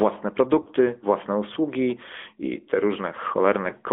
własne produkty, własne usługi i te różne cholerne kody